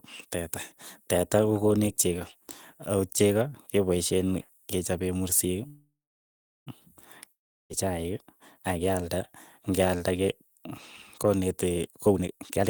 teta, teta ko koneech cheko, ako cheko kepaishen kechope mursik, chaiik, ak kealde, ng'ealda ke koneti ko une. keale